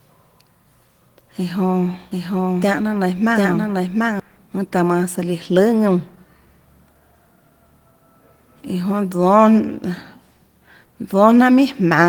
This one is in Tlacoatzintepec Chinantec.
dónâ